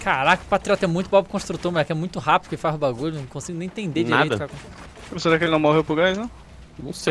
Caraca, o Patriota é muito bom pro construtor, moleque. É muito rápido que faz bagulho. Não consigo nem entender Nada. direito. Cara. Será que ele não morreu pro gás, não? Não sei,